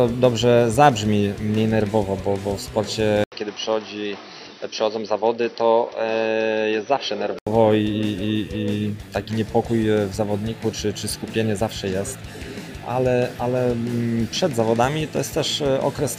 dobrze zabrzmi mniej nerwowo, bo, bo w sporcie, kiedy przychodzi przychodzą zawody, to e, jest zawsze nerwowo i, i, i taki niepokój e, w zawodniku, czy, czy skupienie zawsze jest ale, ale mm, przed zawodami to jest też e, okres